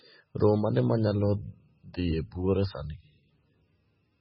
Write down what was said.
Romo mane manyalo dhie buore sani